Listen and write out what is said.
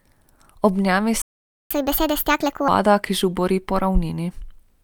Ob njem so ji besede stekle kot voda, ki žubori po ravnini.